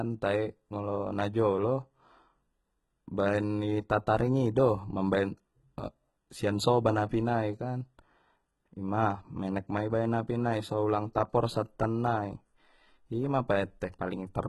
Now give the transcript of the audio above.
kan tai molo na jolo baen i tataring ido mambaen sian soban api nai kan ima menek ma ibaen api nai so ulang tapor sattan nai ima paette paling tar